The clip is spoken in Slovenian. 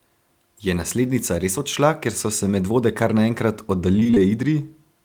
Je naslednica res odšla, ker so se Medvode kar naenkrat oddaljile Idriji?